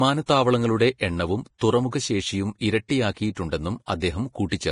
വിമാനത്താവളങ്ങളുടെ എണ്ണവും തുറമുഖശേഷിയും ഇരട്ടിയാക്കിയിട്ടുണ്ടെന്നും അദ്ദേഹം കൂട്ടിച്ചേർത്തു.